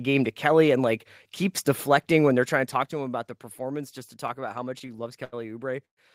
game to Kelly and like keeps deflecting when they're trying to talk to him about the performance, just to talk about how much he loves Kelly Oubre.